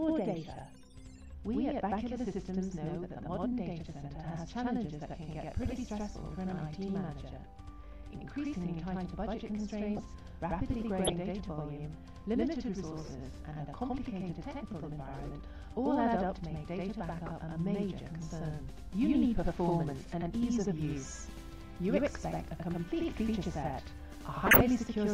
data? We at Bacula Systems know that the modern data center has challenges that can get pretty stressful for an IT manager. Increasingly tighter budget constraints, rapidly growing data volume, limited resources, and a complicated technical environment all add up to make data backup a major concern. You need performance and ease of use. You expect a complete feature set, a highly secure